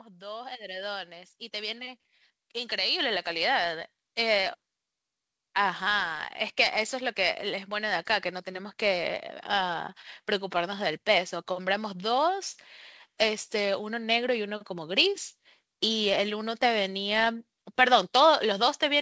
dos edredones y te viene increíble la calidad. Eh, ajá. Es que eso es lo que es bueno de acá, que no tenemos que ah, preocuparnos del peso. Compramos dos este, uno negro y uno como gris, y el uno te venía, perdón, todo, los dos te vienen